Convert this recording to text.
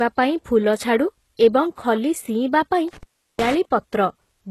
ପାଇଁ ଫୁଲଝାଡ଼ୁ, ଏବଂ ଖଲି ସିଇଁବା ପାଇଁ ପତ୍ର,